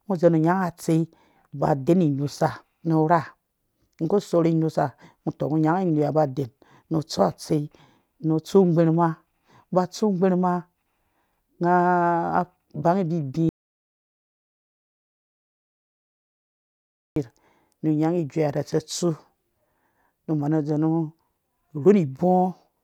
ngɔ wendzen nu nyanga atser ba deninusa nu rhaa ngɔ ku sorhɔ inusa ngɔ tɔng nyangi inuha ba den nu tsu atsei nu tsu ngbirhma ba tsu ngbirhma ba tsu ngbirhma nga bangi bibi jirh nu nyangi ijue ha rhɛ tsu numau wedzen nu rhun ibɔ